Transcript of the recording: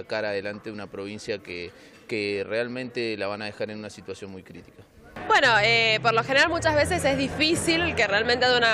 sacar adelante una provincia que, que realmente la van a dejar en una situación muy crítica. Bueno, eh, por lo general muchas veces es difícil que realmente haya